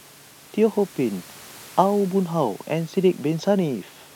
Teo Ho Pin Aw Boon Haw and Sidek Bin Saniff